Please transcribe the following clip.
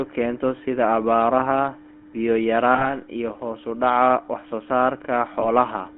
keento sida abaaraha, biyo yaraan iyo hoos u dhaca wax soo saarka xoolaha.